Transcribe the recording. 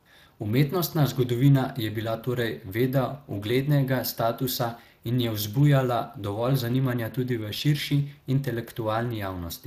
Umetnostna zgodovina je bila torej veda uglednega statusa in je vzbujala dovolj zanimanja tudi v širši intelektualni javnosti?